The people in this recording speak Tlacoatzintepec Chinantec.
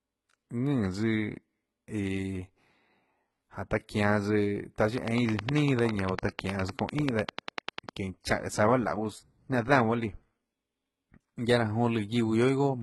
ninà dehâ ñanã oå taã çianås çounã ínhà dehâ çínhå tsaùhå tsaå baâ lauê jníanã daúnã bahâ líã guiaâ raã jonã lùã guiuã guiohà iâ goà